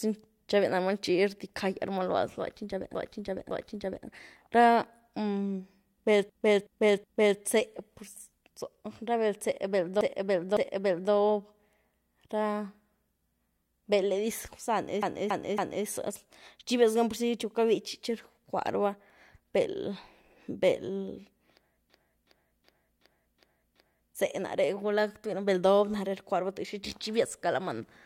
n'xabia namaa chi rdicagiamaa loóhua zlua. chi n'xabia, rabeld zéh zo, ra beld zéh, beld doob, ra belediz, gusane diz, puzi chi guc'áh bich'i rcuaruba beld-beld zéh naré, gulá beld doob naré rcuaruba t'iexá chi rchibiazaca lamaa náh.